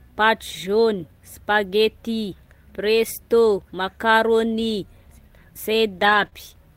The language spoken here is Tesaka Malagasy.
paty jaune, spaghetti, presto, macaroni, sedapy.